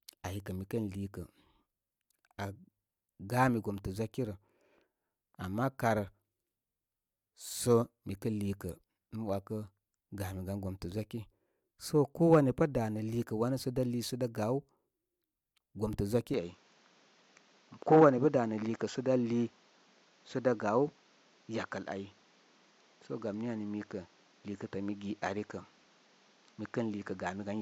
Ari kə mi kən liikə aa ga mi gomtə zwaki rə. Ama karso mikə mən ‘wakə gami gan gomtə zwaki so ko wanya pat danə liikə wanə dá lii so dá gaw gomtə zwali áy. Ko wanya danə liikə sə dan lú sə dá gaw yakəl áyso. Gam ni ani mikə liikətə mi gi ari kə mi kən liikə gamigan